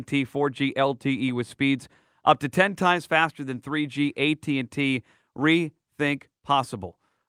4G LTE with speeds up to 10 times faster than 3G. AT&T rethink possible.